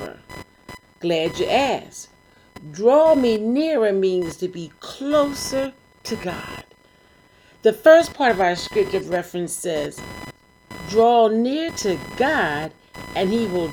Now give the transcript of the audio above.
Glad you asked. Draw me nearer means to be closer to God. The first part of our scripture reference says, Draw near to God, and he will